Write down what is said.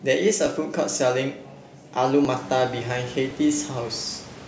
there is a food court selling Alu Matar behind Hattie's house